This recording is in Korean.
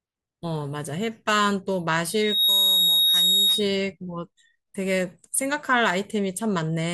어, 맞아. 햇반, 또 마실 거, 뭐 간식, 뭐 되게 생각할 아이템이 참 많네.